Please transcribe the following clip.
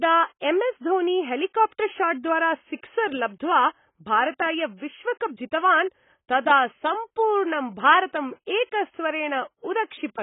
M S Dhoni, helicopter शाट्द्वारा sixer लब्ध्वा भारताय विश्वकप् जितवान्, तदा सम्पूर्णं भारतम् एकस्वरेण उदक्षिपत्।